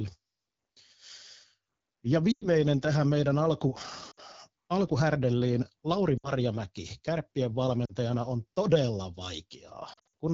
Ja viimeinen tähän meidän alku, alkuhärdelliin Lauri Marjamäki kärppien valmentajana on todella vaikeaa, kun